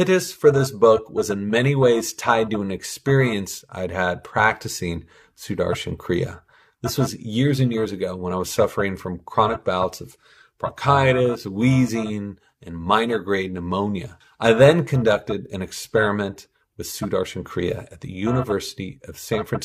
impetus for this book was in many ways tied to an experience I'd had practicing Sudarshan Kriya. This was years and years ago when I was suffering from chronic bouts of bronchitis, wheezing, and minor grade pneumonia. I then conducted an experiment with Sudarshan Kriya at the University of San